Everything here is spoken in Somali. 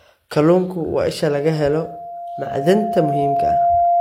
Kalluunku waa isha laga helo macdanta muhiimka ah.